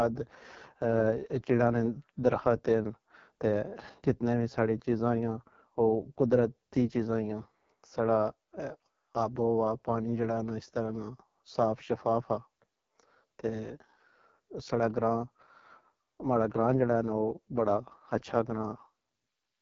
بعد اے جیڑا اے نا درخت ایں جتنی وی ساڑی چیزاں ای یا، او قدرتی چیزاں ای یاں۔ ساڑہ آب و ہوا ہور پانی جیڑا آ نا او صاف شفاف آ۔ ساڑا گراں ماڑا گراں جیڑا اے نا او اچھا گراں آ۔